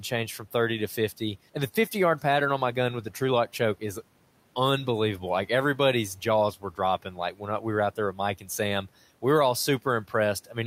changed from 30 to 50. And the 50 yard pattern on my gun with the Trulock choke is unbelievable. Like everybody's jaws were dropping. Like when we were out there with Mike and Sam, we were all super impressed. I mean,